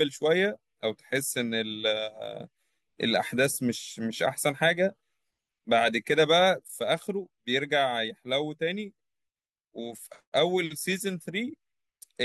شويه او تحس ان ال- الاحداث مش مش احسن حاجه بعد كده بقى في اخره بيرجع يحلو تاني وفي اول سيزون 3